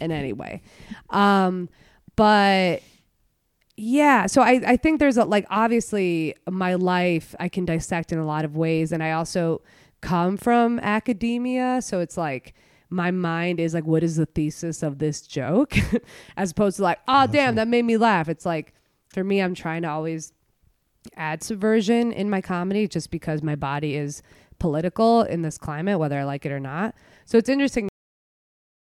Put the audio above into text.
in any way. Um, but yeah, so I, I think there's a, like obviously my life I can dissect in a lot of ways. And I also come from academia. So it's like, my mind is like, what is the thesis of this joke? As opposed to like, oh, That's damn, right. that made me laugh. It's like, for me, I'm trying to always add subversion in my comedy just because my body is political in this climate, whether I like it or not. So it's interesting